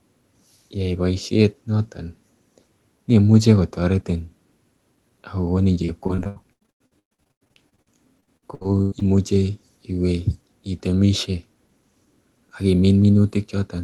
iyay boishet noton nemuche kotoretin ak kogonin chepkondok kouu imuche iwe itemisie ak imin minutik choton